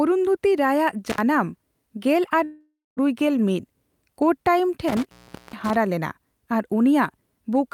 ᱚᱨᱩᱱᱫᱷᱩᱛᱤ ᱨᱟᱭ ᱟᱜ (ᱡᱟᱱᱟᱢ ᱜᱮᱞᱟᱨᱮᱥᱟᱭ ᱛᱩᱨᱩᱭ ᱜᱮᱞ ᱢᱤᱛ ) ᱠᱳᱴᱴᱟᱭᱢ ᱴᱷᱮᱱ ᱦᱟᱨᱟᱞᱮᱱᱟ ᱟᱨ ᱩᱱᱤᱭᱟᱜ ᱵᱩᱠᱟᱨᱼ